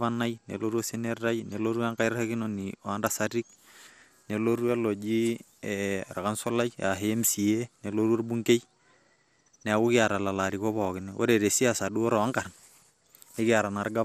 orgafanai, nelotu osenetai, nelotu enkairikinoni oontasati, nelotu oloji mca, nelotu orbunkei, neeku ekiata duo lelo pookin. ore te siaisa duoo too nkarn, ekiata naa